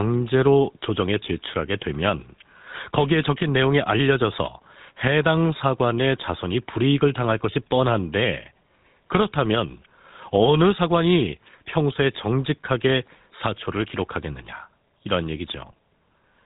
강제로 조정에 제출하게 되면 거기에 적힌 내용이 알려져서 해당 사관의 자손이 불이익을 당할 것이 뻔한데 그렇다면 어느 사관이 평소에 정직하게 사초를 기록하겠느냐 이런 얘기죠.